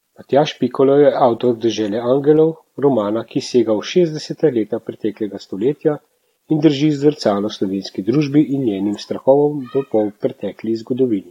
Matjaž Pikalo je avtor Dežele angelov, romana, ki sega v šestdeseta leta preteklega stoletja, in drži zrcalo slovenski družbi in njenim strahovom v polpretekli zgodovini.